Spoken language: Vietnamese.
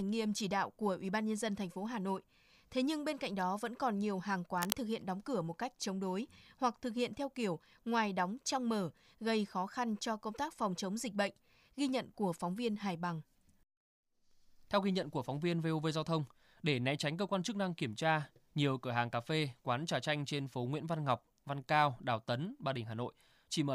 nghiêm chỉ đạo của Ủy ban nhân dân thành phố Hà Nội. Thế nhưng bên cạnh đó vẫn còn nhiều hàng quán thực hiện đóng cửa một cách chống đối hoặc thực hiện theo kiểu ngoài đóng trong mở, gây khó khăn cho công tác phòng chống dịch bệnh, ghi nhận của phóng viên Hải Bằng. Theo ghi nhận của phóng viên VOV Giao thông, để né tránh cơ quan chức năng kiểm tra, nhiều cửa hàng cà phê, quán trà chanh trên phố Nguyễn Văn Ngọc, Văn Cao, Đào Tấn, Ba Đình, Hà Nội chỉ mở